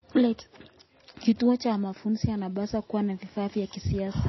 Kituo cha mafunzo kinapaswa kuwa na vifaa vya kisasa.